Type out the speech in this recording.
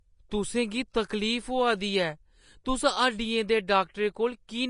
तुसें गी तकलीफ होआ दी ऐ। तुस हड्डियें दे डाक्टरै कोल की